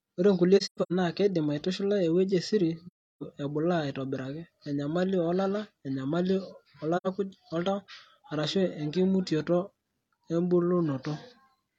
ore nkulie sifa naa keidim aitushula ewueji esiri ebulaa aitobiraki; enyamali oolala, enyamali oolarakuj o oltau, arashuu enkimutioto embulunoto .